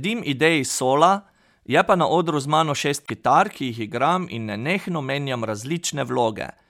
Sledim ideji sola, je pa na odru z mano šest kitar, ki jih igram in nenehno menjam različne vloge,